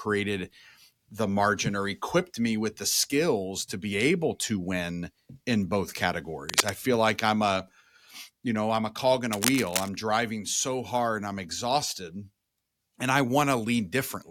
created the margin or equipped me with the skills to be able to win in both categories. I feel like I'm a, you know, I'm a cog in a wheel. I'm driving so hard and I'm exhausted and I want to lead differently.